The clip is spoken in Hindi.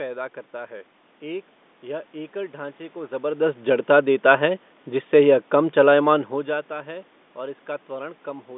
पैदा करता है एक, यह एकल ढाँचे को जबरदस्त जड़ता देता है, जिससे यह कम चलायमान हो जाता है और इसका त्वरण कम हो